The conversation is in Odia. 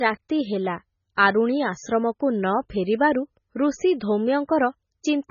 ରାତି ହେଲା, ଆରୁଣି ଆଶ୍ରମକୁ ନ ଫେରିବାରୁ ଋଷି ଧୌମ୍ୟଙ୍କର ଚିନ୍ତା